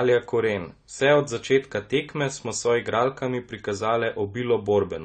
Alja Koren: 'Vse od začetka tekme smo s soigralkami prikazale obilo